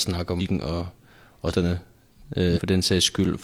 snakke musikken og også teksterne, øh, for den sags skyld,